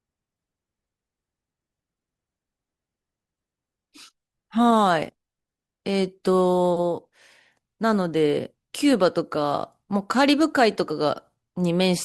はい。えっと、なので、キューバとか、もうカリブ海とかが、に面し